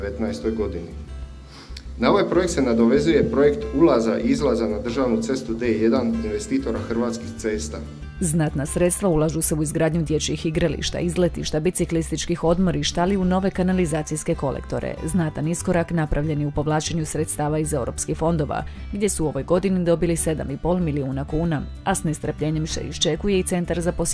godini. Na ovaj projekt se nadovezuje projekt ulaza i izlaza na državnu cestu D1 investitora Hrvatskih cesta. Znatna sredstva ulažu se u izgradnju dječjih igrališta, izletišta, biciklističkih odmorišta, ali u nove kanalizacijske kolektore. Znatan iskorak napravljen je u povlačenju sredstava iz europskih fondova, gdje su u ovoj godini dobili 7,5 milijuna kuna, a s nestrpljenjem se iščekuje i Centar za